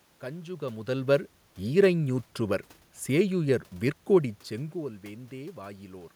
கஞ்சுக முதல்வர் ஈரைஞ் ஞூற்றுவர் சேயுயர் விற்கொடிச் செங்கோல் வேந்தே வாயிலோர்